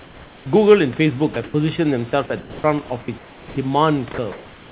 Google and Facebook are positioned themselves at the front of this demand curve